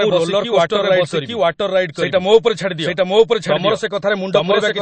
ରୋଲରକୋଷ୍ଟରରେ ବସିକି water ride କରିବି ସେଇଟା ମୋ' ଉପରେ ଛାଡ଼ିଦିଅ, ତମର ସେ